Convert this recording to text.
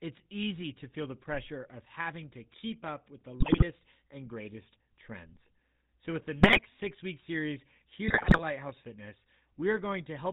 It's easy to feel the pressure of having to keep up with the latest and greatest trends. So, with the next six week series here at Lighthouse Fitness, we are going to help